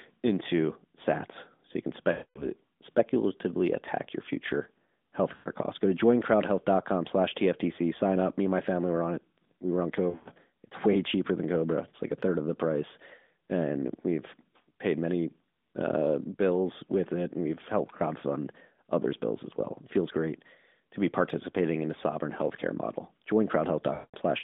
into sats. So you can speculatively attack your future healthcare costs. Go to joincrowdhealth.com slash TFTC, sign up. Me and my family were on it. We were on Cobra. It's way cheaper than Cobra. It's like a third of the price. And we've paid many uh, bills with it, and we've helped crowdfund others' bills as well. It feels great to be participating in a sovereign healthcare model. Join crowdhealth.com slash